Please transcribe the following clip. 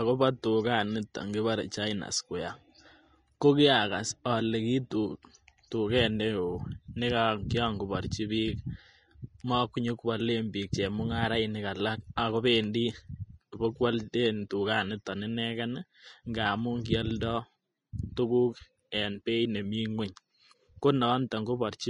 akobo tukan niton kibore chaina square ko kiagas ole ki tuket neo nekian koborgi bik monyokwolen bik chemungaraini alak ako bendii bik ibo kwole tukan niton inegen nii ngamun kioldo tukuk en beit nemii ngueny, ko nondon ko kiborgi